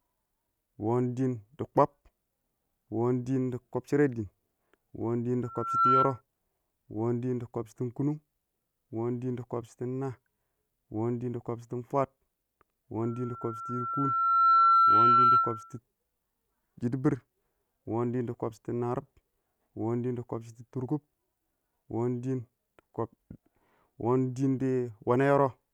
wɔɔm dɪɪn dɪ kɔb wɔɔndɪn dɪ kɔb shɛrɛ dɪɪn, wɔɔn dɪɪn shɛrtin dɪ yɔroBb wɔɔn dɪn dɪ kɔb shɪtɪn kʊnʊn, wɔɔn dɪɪn dɪ kɔb shɪtɪn nəəh wɔɔn dɪɪn dɪ kɔbshɪtɪn nəəh wɔɔn dɪɪn dɪ kɔbshɪ fwaad wɔɔn dɪɪn dɪ kɔbshɪtʊ yɪdɪkuun, wɔɔn dɪɪn dɪ kɔbshɪtɪ yidibir, wɔɔn dɪɪn dɪ kobshiti narb, wɔɔn dɪɪn dɪ kɔbshitɪ turkub. wɔɔn